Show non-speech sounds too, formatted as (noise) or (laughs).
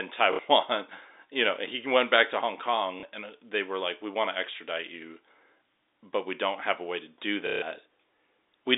(laughs) Taiwan, you know, he went back to Hong Kong, and they were like, "We want to extradite you, but we don't have a way to do that. We